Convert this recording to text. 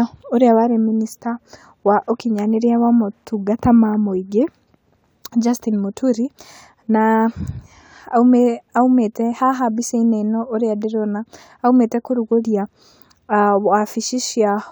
ũrĩa warĩ minister wa ũkinyanĩria wa motungata ma mũingĩ Justin Mũturi aumĩte haha mbica-inĩ ĩno ũrĩa ndĩrona aumĩte kũrugũria wabici cia